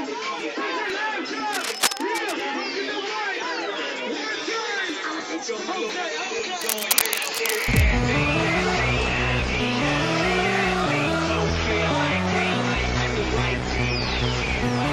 Ladies. Ladies. Okay.